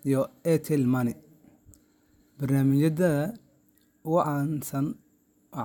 iyo Airtel Money. Barnaamijyada ugu caansan